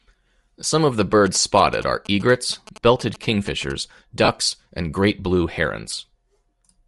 Some of the birds spotted are egrets, belted kingfishers, ducks, and great blue herons.